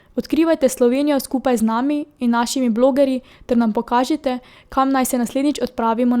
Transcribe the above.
Odkrivajte Slovenijo skupaj z nami in našimi blogerji ter nam pokažite, kam naj se naslednjič odpravimo